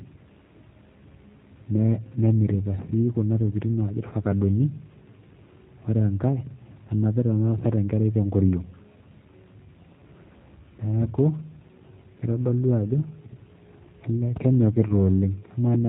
nemirira si kuna tokitin naji irfakadoni, ore enkae enapita enatasat enkerai tenkoriong neaku kitodolu ajo kenyokita oleng amu ama